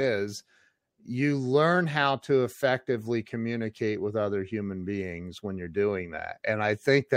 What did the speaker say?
is, you learn how to effectively communicate with other human beings when you're doing that. And I think